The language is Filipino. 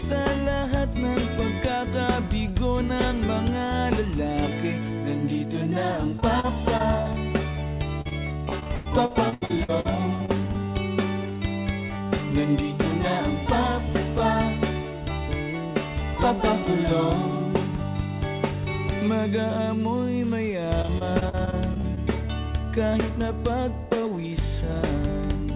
sa lahat ng pagkakabigo ng mga na ang papa Papakulong Nandito na ang papa Papakulong Mag-aamoy mayaman Kahit napagpawisan